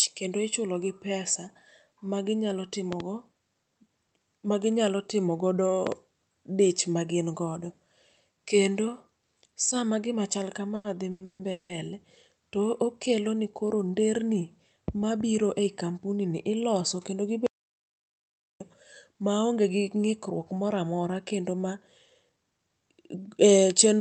kendo ichulo gi pesa ma ginyalo timogo, ma ginyalo timogodo dich magin godo. Kendo sama gimachal kama dhi mbele to kelo ne koro nderni mabiro e kampuni ni iloso, kendo gibedo ma onge gi ng'ikruok moro amora kendo kendo ma chenro